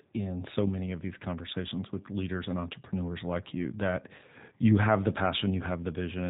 in so many of these conversations with leaders and entrepreneurs like you that you have the passion, you have the vision,